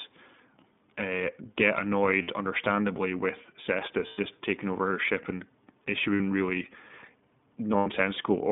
uh, get annoyed, understandably, with Cestus just taking over her ship and issuing really nonsensical